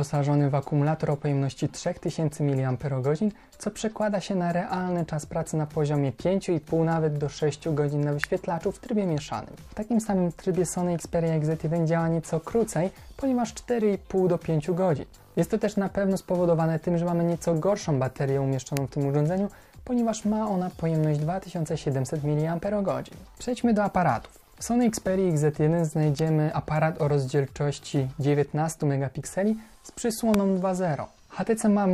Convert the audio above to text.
wyposażony w akumulator o pojemności 3000 mAh, co przekłada się na realny czas pracy na poziomie 5,5 nawet do 6 godzin na wyświetlaczu w trybie mieszanym. W takim samym trybie Sony Xperia XZ1 działa nieco krócej, ponieważ 4,5 do 5 godzin. Jest to też na pewno spowodowane tym, że mamy nieco gorszą baterię umieszczoną w tym urządzeniu, ponieważ ma ona pojemność 2700 mAh. Przejdźmy do aparatów. W Sony Xperia XZ1 znajdziemy aparat o rozdzielczości 19 megapikseli z przysłoną 2.0. HTC ma